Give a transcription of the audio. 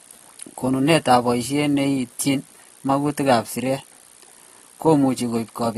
Konunetab boishet neityin magutikab siret komuchi koib